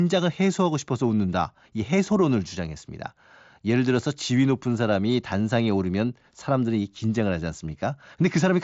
긴장을 해소하고 싶어서 웃는다. 이 해소론을 주장했습니다. 예를 들어서 지위 높은 사람이 단상에 오르면 사람들이 긴장을 하지 않습니까? 근데 그 사람이